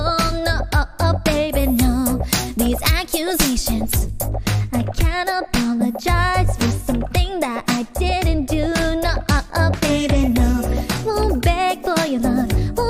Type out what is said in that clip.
your love.